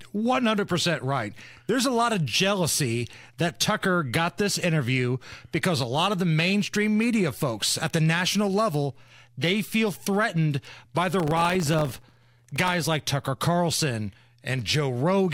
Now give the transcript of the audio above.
100% right. There's a lot of jealousy that Tucker got this interview because a lot of the mainstream media folks at the national level, they feel threatened by the rise of guys like Tucker Carlson and Joe Rogan